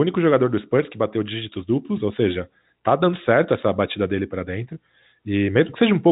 único jogador do Spurs que bateu dígitos duplos, ou seja, tá dando certo essa batida dele para dentro. E mesmo que seja um pouco